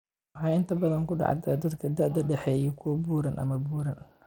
Waxay inta badan ku dhacdaa dadka da'da dhexe ah iyo kuwa buuran ama buuran.